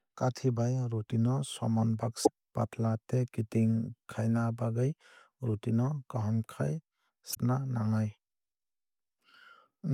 kathi bai roti no soman baksa patla tei kiting khaina bagwui roti no kaham khai sebna nangnai.